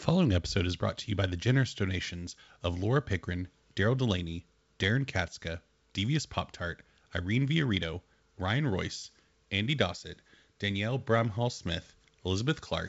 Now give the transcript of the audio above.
following episode is brought to you by the generous donations of Laura Pickrahn, Darrell DeLaney, Darrin Katzska, Devious Pop Tart, Irene Viorritto, Ryan Royce, Andy Dossett, Danielle Bramhall Smith, Elizabeth Clark,